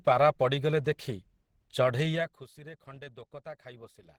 ପାରା ପଡ଼ିଗଲେ ଦେଖି, ଚଢ଼େଇଆ ଖୁସିରେ ଖଣ୍ଡେ ଦୋକତା ଖାଇ ବସିଲା ।